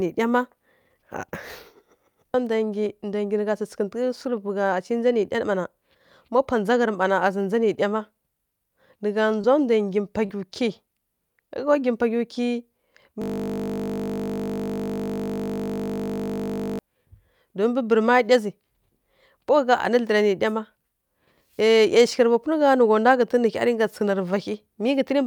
nǝ ɗya ma ma ndwa nggyi, ndwa nggyi nǝ gha tsǝtsǝghǝtǝghǝ swu vǝ gha anǝ ndza nǝ ɗya mma na ma pwa ndza gha rǝ na a zǝ ndza nǝ ɗya ma nǝ gha ndza ndwa nggyi mpa gyiw kyi. Má gha gwi mpa gyiw kyi mǝ Don bǝbǝrǝ má ɗya zǝ pawa gha anǝ dlǝra nǝ ɗya ma ˈyashigha rǝ vapunǝ gha nǝ gha rǝnka nwa ghǝtǝn nǝ hya ringa tsǝghǝ narǝ va hyi mi ghǝtǝnǝ